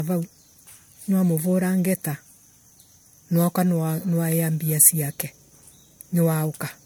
vau, ni wa muvura ngeta niwauka niwaiia mbia ciake niwauka